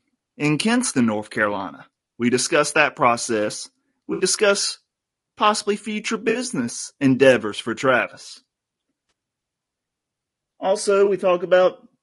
in Kinston, North Carolina. We discuss that process. We discuss possibly future business endeavors for Travis. Also, we talk about